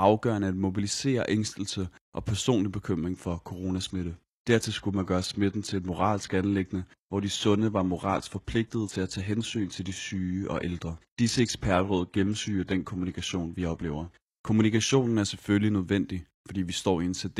afgørende at mobilisere ængstelse og personlig bekymring for coronasmitte. Dertil skulle man gøre smitten til et moralsk anlæggende, hvor de sunde var moralsk forpligtet til at tage hensyn til de syge og ældre. Disse ekspertråd gennemsyrer den kommunikation, vi oplever. Kommunikationen er selvfølgelig nødvendig, fordi vi står i en